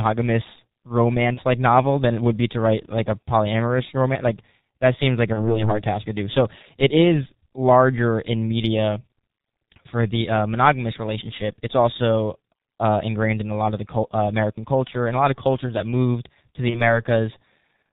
monogamous romance like novel than it would be to write like a polyamorous romance. Like that seems like a hard task to do. So it is larger in media for the uh, monogamous relationship. It's also uh, ingrained in a lot of the col- uh, American culture and a lot of cultures that moved to the Americas.